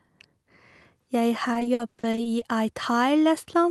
Jeg har jobba i ei thairestaurant.